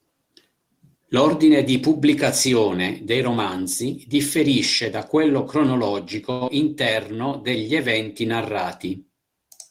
L'ordine di pubblicazione dei romanzi differisce da quello cronologico interno degli eventi narrati.